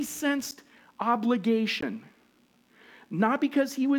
sensed obligation not because he was